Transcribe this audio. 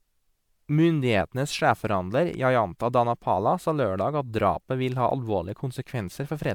Myndighetenes sjefforhandler, Jayantha Dhanapala, sa lørdag at drapet vil ha alvorlige konsekvenser for